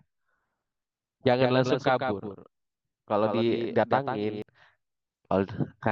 Jangan langsung kabur. Kalau didatangin, kalau-